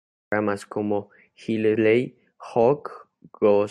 programas como "Giles Wemmbley-Hogg Goes